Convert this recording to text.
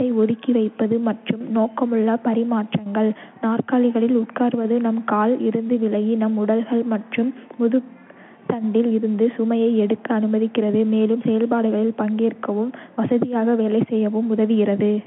ஒதுக்கி வைப்பது மற்றும் நோக்கமுள்ள பரிமாற்றங்கள். நாற்காலிகளில் உட்காருவது நம் காலில் இருந்து விலகி, நம் உடல்கள் மற்றும் முதுகுத்தண்டில் இருந்து சுமையை எடுக்க அனுமதிக்கிறது. மேலும் செயல்பாடுகளில் பங்கேற்கவும் வசதியாக வேலை செய்யவும் உதவுகிறது